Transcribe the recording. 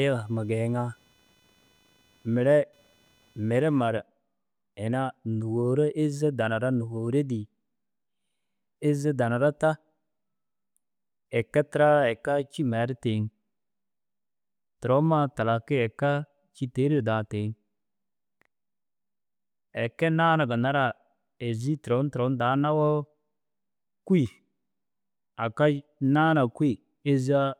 yege huma geeyiŋaa mere merema ru ina nûwora êzza danara nûwora dîi. Êzza danara ta eke tira ekaa cî mari tiig turoma talaki ekaa cî têere daa tiig eke naana ginna ra êzzi turon turon da nawoo kûi aka naana kûi êzzaa